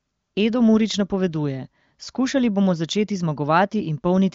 Edo Murić napoveduje: 'Skušali bomo začeti zmagovati in polniti